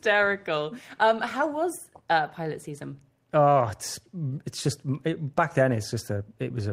hysterical. Um, how was uh, pilot season? Oh, it's it's just it, back then. It's just a it was a